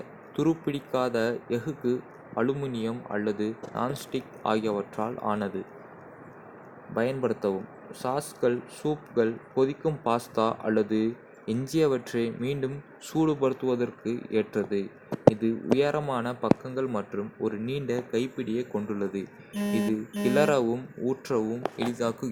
துருப்பிடிக்காத எஃகு, அலுமினியம் அல்லது நான்ஸ்டிக் ஆகியவற்றால் ஆனது. பயன்படுத்தவும் சாஸ்கள், சூப்கள், கொதிக்கும் பாஸ்தா அல்லது எஞ்சியவற்றை மீண்டும் சூடுபடுத்துவதற்கு ஏற்றது. இது உயரமான பக்கங்கள் மற்றும் ஒரு நீண்ட கைப்பிடியைக் கொண்டுள்ளது, இது கிளறவும் ஊற்றவும் எளிதாக்குகிறது.